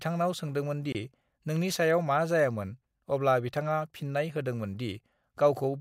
बिथांनाव सोंदोंमोन दि नोंनि सायाव मा जायामोन, अब्ला बिथांआ फिननाय होदोंमोन दि गावखौ